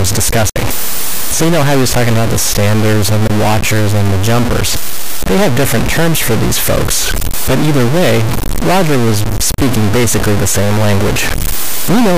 was discussing. So, you know how he was talking about the standers and the watchers and the jumpers. They have different terms for these folks, but either way, Roger was speaking basically the same language. We know